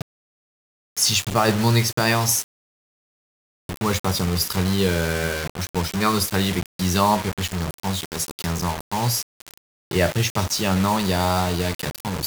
si je peux parler de mon expérience, du coup, moi, je suis parti en Australie. je, bon, je suis né en Australie, j'ai vécu 10 ans. Puis après, je suis venu en France, j'ai passé 15 ans en France. Et après, je suis parti un an il y a il y a quatre ans en